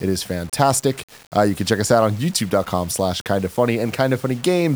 It is fantastic. Uh, you can check us out on youtube.com slash kinda funny and kinda funny games,